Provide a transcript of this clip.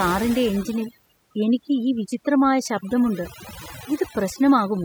കാറിന്‍റെ എഞ്ചിനിൽ എനിക്ക് ഈ വിചിത്രമായ ശബ്ദമുണ്ട്. ഇത് പ്രശ്നമാകുമോ?